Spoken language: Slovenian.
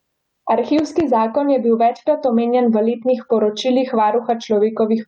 Arhivski zakon je bil večkrat omenjen v letnih poročilih varuha človekovih